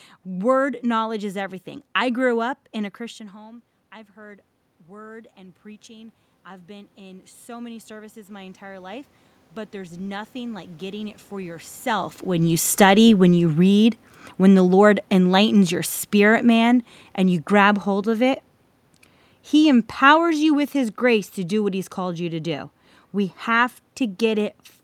word knowledge is everything. I grew up in a Christian home. I've heard word and preaching. I've been in so many services my entire life, but there's nothing like getting it for yourself when you study, when you read, when the Lord enlightens your spirit, man, and you grab hold of it. He empowers you with His grace to do what He's called you to do. We have to get it